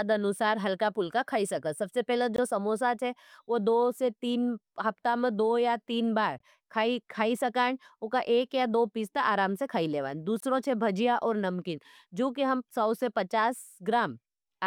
अनुसार हलका पुलका खाई सकज। सबसे पहला जो समोसा छे, वो दो से तीन हफ़्ता में दो या तीन बार खाई सकई। उका एक या दो पिस्ता आरामसे खाई लेवाण। दूसरो छे भजिया और नमकिन। जो कि हम सौ से पचास ग्राम